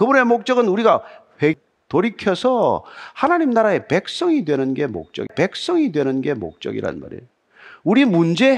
그분의 목적은 우리가 돌이켜서 하나님 나라의 백성이 되는 게 목적이란 말이에요. 우리 문제